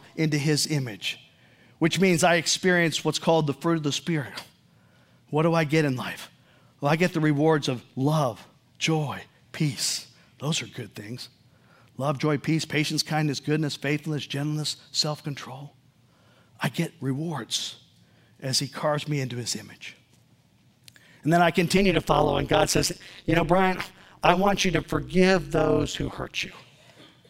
into his image, which means I experience what's called the fruit of the Spirit what do I get in life? Well, I get the rewards of love, joy, peace. Those are good things. Love, joy, peace, patience, kindness, goodness, faithfulness, gentleness, self control. I get rewards as He carves me into His image. And then I continue to follow, and God says, You know, Brian, I want you to forgive those who hurt you.